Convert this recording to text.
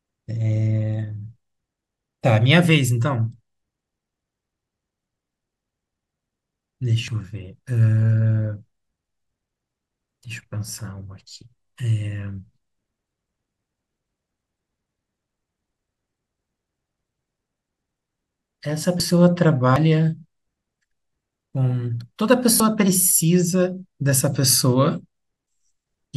É, Tá, minha vez então. Deixa eu ver. Ah, deixa eu pensar uma aqui. É, Essa pessoa trabalha com. Toda pessoa precisa dessa pessoa